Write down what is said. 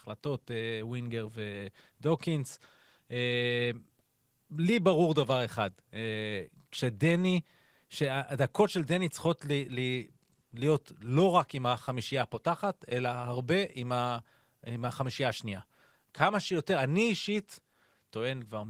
ההחלטות, אה, ווינגר ודוקינס. אה, לי ברור דבר אחד, אה, כשדני, שהדקות של דני צריכות לי, לי, להיות לא רק עם החמישייה הפותחת, אלא הרבה עם, ה, עם החמישייה השנייה. כמה שיותר, אני אישית טוען כבר